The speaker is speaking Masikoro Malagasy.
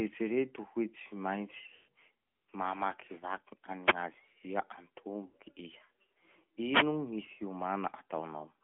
Eritsereto hoe tsy maintsy mamakivaky any gn'Azia antomboky iha. Ino gny fiomana ataonao?